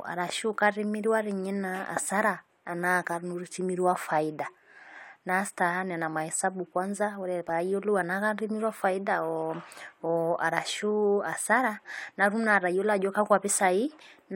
tenaa katimirua doi ninye asara tenaa katimirua faida. Naas taa Nena maisabu kwansa ore poee ayiolou tenaa katimirua faida ashu asara natum naa atayiolo ajo kakwa pisai